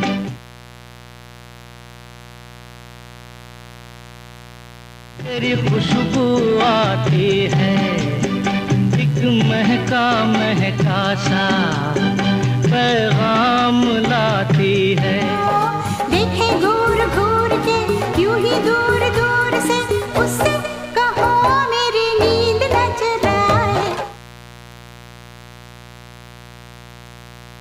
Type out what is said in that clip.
तेरी खुशबू आती है एक महका महका सा पैगाम